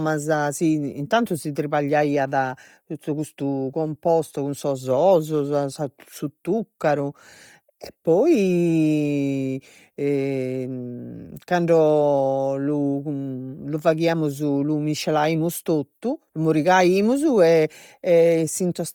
si intantu si tribagliaiat totu custu composto, cun sos ôs sas sas su tuccaru e poi cando lu faghiamus, lu miscelaimus totu, morigaimus e e s'intostaiat